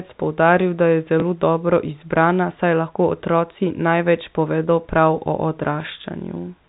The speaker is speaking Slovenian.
poudaril, da je zelo dobro izbrana, saj lahko otroci največ povedo prav o odraščanju.